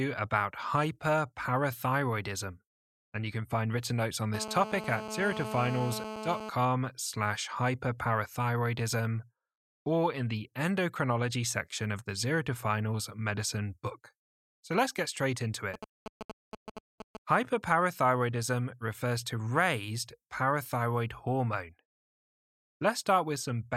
you about hyperparathyroidism. And you can find written notes on this topic at zerotofinals.com slash hyperparathyroidism or in the endocrinology section of the Zero to Finals medicine book. So let's get straight into it. Hyperparathyroidism refers to raised parathyroid hormone Let's start with some